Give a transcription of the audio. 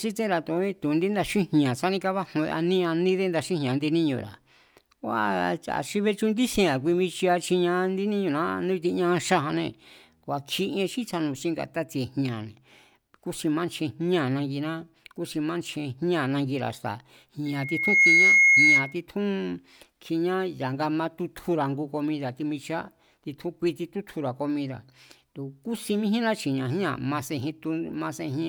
xí tsénra̱ to̱njín tu̱ indí nda xíjña̱ tsjádé kábájun aní aníde nda xíjña̱ indi níñu̱ra̱, kua̱ a̱ xi fechu nchísien a̱kui bichi chiniea níñu̱ná ña tiñáa xá janée̱ ku̱a̱kji ien xí tsjanu̱ xi tsi̱e̱ jña̱ne̱. Kusin máchjen jñáa̱ nanginá, kúsin máchjen jñáa̱ xi nangira̱ xta̱, jña̱ titjún kjiñá, jña̱ titjún kjiñá ya̱nga matutjura̱ ngu komida̱ ya̱ timichia, kui tsítútjura̱ komida̱, tu̱ kúsin míjíénná chi̱ni̱e̱a jñáa̱ ma sejin tunts, ma sejin